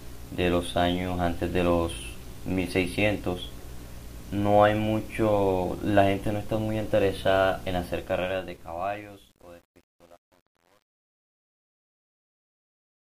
de los años antes de los mil seiscientos no hay mucho, la gente no está muy interesada en hacer carreras de caballos o de pistolas con revólver o de